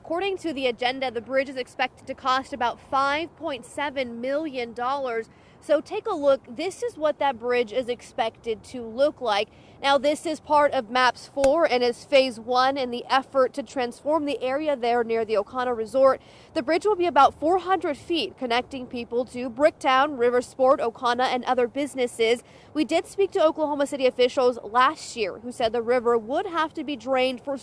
according to the agenda, the bridge is expected to cost about $5.7 million. So take a look. This is what that bridge is expected to look like. Now, this is part of MAPS 4 and is phase one in the effort to transform the area there near the Okana Resort. The bridge will be about 400 feet, connecting people to Bricktown, Riversport, Okana, and other businesses. We did speak to Oklahoma City officials last year who said the river would have to be drained for